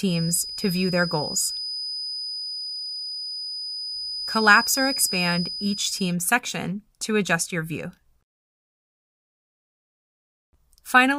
teams to view their goals. Collapse or expand each team section to adjust your view. Finally,